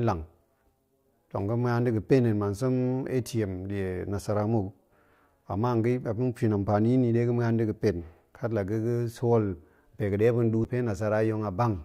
lang, tong ga̱ ma̱an da̱ ga̱ pen, hen man sem atm nɗie nasara mou, ama nga̱, muop tong shin amfani ni ɗe ga̱ ma̱an i da̱ ga̱ pen kat la ga̱-ga̱ sool npe ga̱ ɗe muop tong ɗu fe nasara yong a bank,